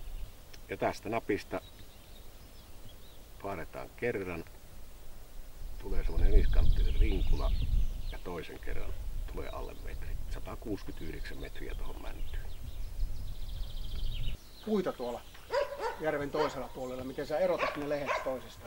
Ja tästä napista paaretaan kerran, tulee semmoinen eniskanttinen rinkula ja toisen kerran tulee alle metri. 169 metriä tuohon mäntyyn. Puita tuolla järven toisella puolella, miten sä erotat ne lehdet toisesta.